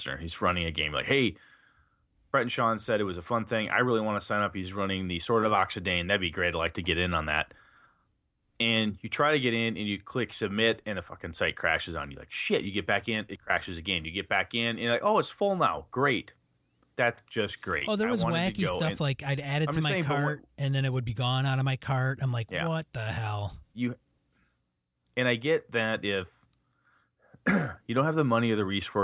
he's running a game like, hey, Brett and Sean said it was a fun thing. I really want to sign up. He's running the sort of Oxidane. That'd be great. I'd like to get in on that. And you try to get in and you click submit and the fucking site crashes on you. Like shit, you get back in, it crashes again. You get back in and you're like, oh, it's full now. Great. That's just great. Oh, there was wacky stuff and, like I'd add it I'm to my saying, cart and then it would be gone out of my cart. I'm like, yeah. what the hell? You and I get that if you don't have the money or the resources